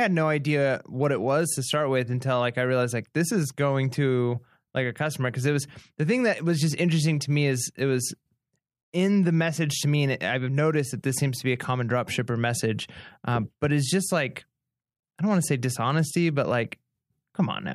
had no idea what it was to start with until like I realized like this is going to like a customer because it was the thing that was just interesting to me is it was in the message to me and I've noticed that this seems to be a common drop shipper message, um, but it's just like I don't want to say dishonesty, but like come on